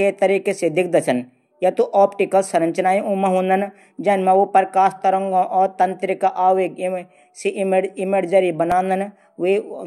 कै तरीका से दिखदा छन ऑप्टिकल संरचना ऊंमा हूदा छन जन मा प्रकाश तंत्रिका आवेश से इमरजरी बणादन